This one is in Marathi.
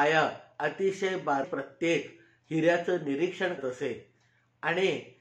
फाया अतिशय प्रत्येक हिऱ्याचं निरीक्षण असे आणि